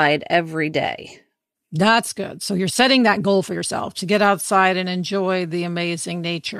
every day. That's good. So you're setting that goal for yourself to get outside and enjoy the amazing nature